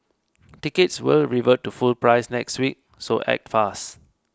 tickets will revert to full price next week so act fast